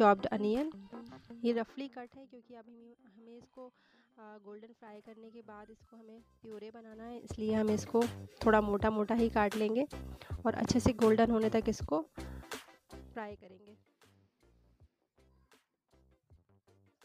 chopped onion ये रफली cut है क्योंकि अब हमें हमें इसको गोल्डन फ्राई करने के बाद इसको हमें प्योरे बनाना है इसलिए हम इसको थोड़ा मोटा मोटा ही काट लेंगे और अच्छे से गोल्डन होने तक इसको फ्राई करेंगे